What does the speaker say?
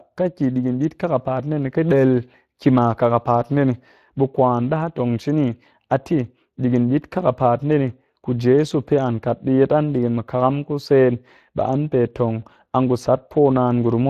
ƙɨ ki ɗigin ɓit kakapaat ndee ni ƙɨ ɗel ki ma kakapaat ndee ni ɓe kwan ɗa tong cini a tɨ ɗigin ɓit kakapaat ndee ni ku jeso pɨ an kat ɗii yet an ɗigin mu kakam ku sen ɓe an pe tong a ngu sat poo naan ngurum